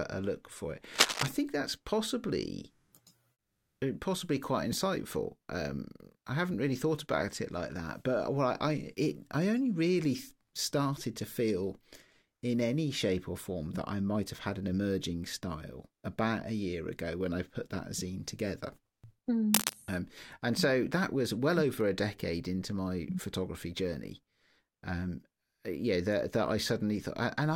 a, a look for it. I think that's possibly uh, possibly quite insightful. Um, I haven't really thought about it like that, but well, I, I it I only really started to feel in any shape or form that I might have had an emerging style about a year ago when I put that zine together. Hmm. Um, and so that was well over a decade into my photography journey. Um, yeah, that that I suddenly thought, and I